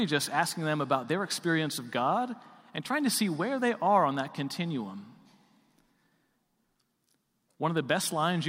just asking them about their experience of God and trying to see where they are on that continuum. One of the best lines you